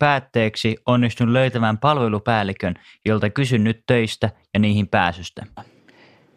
päätteeksi onnistun löytämään palvelupäällikön, jolta kysyn nyt töistä ja niihin pääsystä.